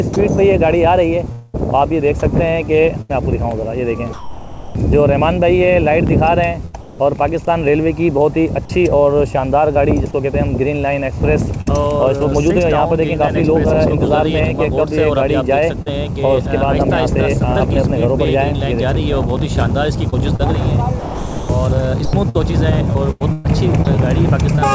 speed पर ये गाड़ी आ रही है आप ये देख सकते हैं कि मैं आपको दिखाऊँ ज़रा ये देखें जो रहमान भाई है लाइट दिखा रहे हैं और पाकिस्तान रेलवे की बहुत ही अच्छी और शानदार गाड़ी जिसको कहते हैं हम ग्रीन लाइन एक्सप्रेस और इसको मौजूद है यहाँ पर देखें काफ़ी लोग इंतजार में हैं कि कब से गाड़ी जाए और उसके बाद हम यहाँ से अपने अपने घरों पर जाए जा रही है और बहुत ही शानदार इसकी कोचेज़ लग रही हैं और स्मूथ कोचेज़ हैं और बहुत अच्छी गाड़ी है पाकिस्तान